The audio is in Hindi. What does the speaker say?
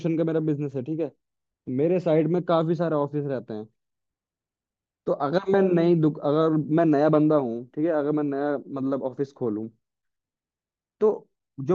का मेरा बिजनेस है ठीक है मेरे साइड में काफी सारे ऑफिस रहते हैं तो अगर मैं नई दुक अगर मैं नया बंदा हूँ ठीक है अगर मैं नया मतलब ऑफिस खोलूँ तो जो